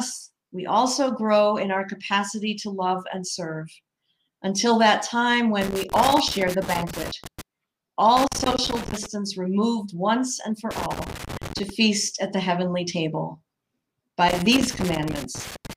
us, we also grow in our capacity to love and serve until that time when we all share the banquet, all social distance removed once and for all to feast at the heavenly table. By these commandments,